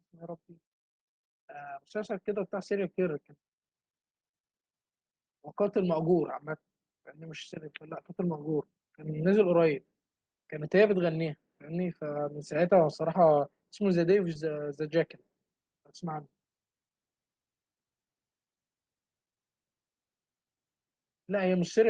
اسمه يا ربي آه مسلسل كده بتاع سيريال كيلر كان هو قاتل مأجور عامة يعني مش سيريال كيلر لا قاتل مأجور كان نازل قريب كانت هي بتغنيها فاهمني فمن ساعتها الصراحة اسمه ذا ديف ذا جاكل اسمع لا هي مش سيريال